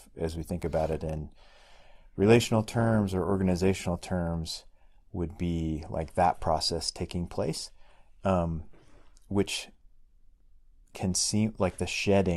as we think about it in relational terms or organizational terms, would be like that process taking place, um, which can seem like the shedding